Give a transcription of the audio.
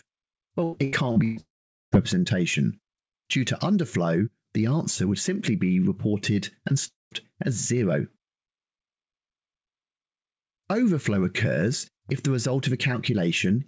Well, it can't be stored representation. Due to underflow, the answer would simply be reported and stored as zero. Overflow occurs if the result of a calculation